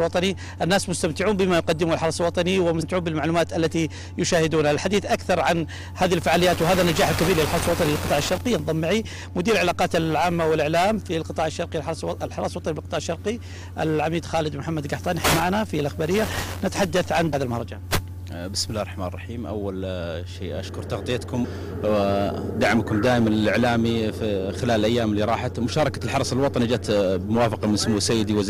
الوطني الناس مستمتعون بما يقدمه الحرس الوطني ومستمتعون بالمعلومات التي يشاهدونها الحديث اكثر عن هذه الفعاليات وهذا النجاح الكبير للحرس الوطني للقطاع الشرقي انضم معي مدير العلاقات العامه والاعلام في القطاع الشرقي الحرس الوطني بالقطاع الشرقي العميد العميد خالد محمد قحطاني معنا في الاخباريه نتحدث عن هذا المهرجان. آه، بسم الله الرحمن الرحيم اول آه، شيء اشكر تغطيتكم ودعمكم آه، دائما الاعلامي في خلال الايام اللي راحت مشاركه الحرس الوطني جت بموافقه من سمو سيدي وزير